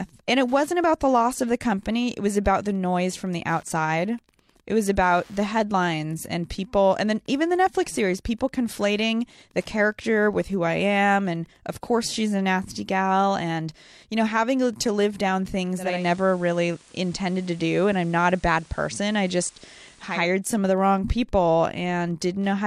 And it wasn't about the loss of the company, it was about the noise from the outside it was about the headlines and people, and then even the Netflix series, people conflating the character with who I am. And of course, she's a nasty gal, and, you know, having to live down things that I never really intended to do. And I'm not a bad person. I just hired some of the wrong people and didn't know how